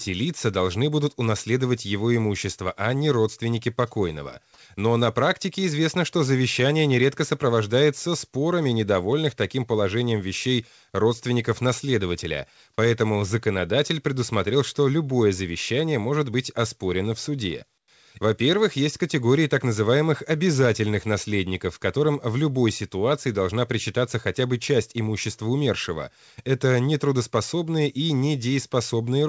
лица должны будут унаследовать его имущество, а не родственники покойного. Но на практике известно, что завещание нередко сопровождается спорами недовольных таким положением вещей родственников наследователя, поэтому законодатель предусмотрел, что любое завещание может быть оспорено в суде. Во-первых, есть категории так называемых обязательных наследников, которым в любой ситуации должна причитаться хотя бы часть имущества умершего. Это нетрудоспособные и недееспособные